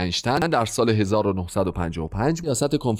انشتن در سال 1955 ریاست